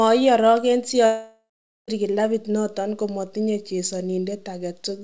Moiorogenision kilabit noton komotinye chesonindet agetugul.